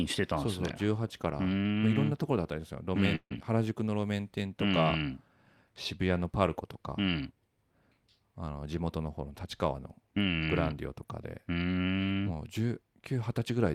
してたんですねそうそう18からいろんなところで働いたんですよ路面、原宿の路面店とか、渋谷のパルコとか、あの地元の方の立川のグランディオとかで、もう1 19、20歳ぐらい